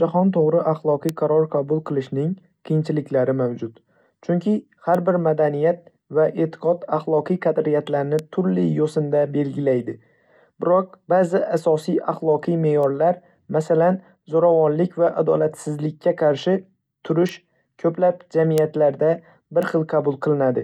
Umumjahon to'g'ri axloqiy qaror qabul qilishning qiyinchiliklari mavjud, chunki har bir madaniyat va e'tiqod axloqiy qadriyatlarni turli yo‘sinda belgilaydi. Biroq, ba'zi asosiy axloqiy me'yorlar, masalan, zo‘ravonlik va adolatsizlikka qarshi turish, ko‘plab jamiyatlarda bir xil qabul qilinadi.